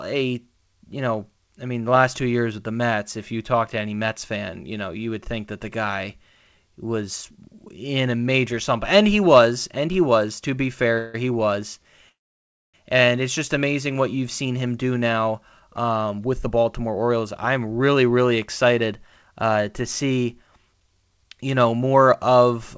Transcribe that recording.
a you know I mean, the last two years with the Mets, if you talk to any Mets fan, you know, you would think that the guy was in a major slump. And he was, and he was, to be fair, he was. And it's just amazing what you've seen him do now um, with the Baltimore Orioles. I'm really, really excited uh, to see, you know, more of